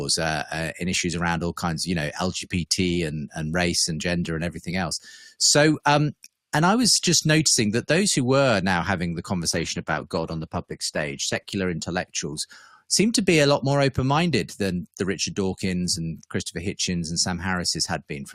uh, uh, and issues around all kinds, you know, LGBT and and race and gender and everything else. So um, and I was just noticing that those who were now having the conversation about God on the public stage, secular intellectuals, seemed to be a lot more open minded than the Richard Dawkins and Christopher Hitchens and Sam Harris's had been from